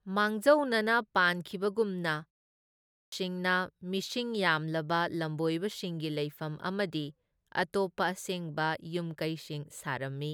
ꯃꯥꯡꯖꯧꯅꯅ ꯄꯥꯟꯈꯤꯕꯒꯨꯝꯅ, ꯄꯥꯂꯥꯁꯤꯡꯅ ꯃꯁꯤꯡ ꯌꯥꯝꯂꯕ ꯂꯝꯕꯣꯏꯕꯁꯤꯡꯒꯤ ꯂꯩꯐꯝ ꯑꯃꯗꯤ ꯑꯇꯣꯞꯄ ꯑꯁꯦꯡꯕ ꯌꯨꯝꯀꯩꯁꯤꯡ ꯁꯥꯔꯝꯃꯤ꯫